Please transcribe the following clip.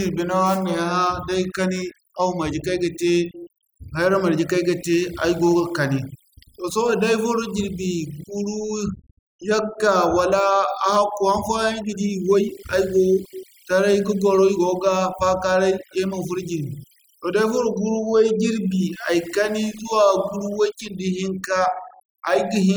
jirbi no araŋ na ay hã day kani awa marje kaŋ ay ga te hara marje kaŋ ay ga te ay go ga kani. Toh sohõ da ay furo jirbi guru yagga wala a hakku haŋfooyaŋ ay ga di iway ay go faakaray ay man furo jirbi. Toh da ay furo guru way jirbi ay kani zuwa guru way cindi hinka ay ga